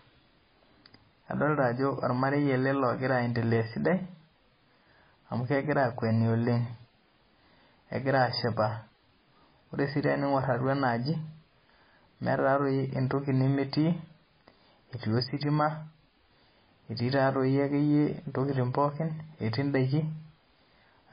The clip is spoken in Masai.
adoli ajo orameri sidai ele amu kegira ashipa ore sii tening'or atua enaaji meeta entoki nemetii etii ositima etii indaiki.